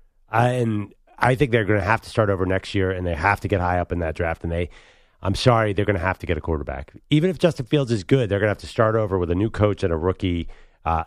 I, and I think they're going to have to start over next year, and they have to get high up in that draft. And they, I'm sorry, they're going to have to get a quarterback. Even if Justin Fields is good, they're going to have to start over with a new coach and a rookie, uh,